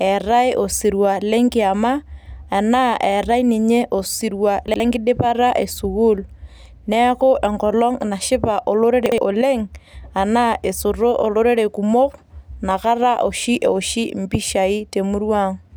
eetae osirua lenkiyama, eetae ninye osirua lengidipata esukuul. Neaku enkolong' eshipa olorere oleng' aashu enkolong' nasoto olorere kumok nakata oshi ewoshi empishai temurua ang'.